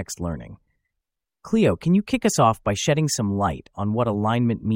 learning. Cleo, can you kick us off by shedding some light on what alignment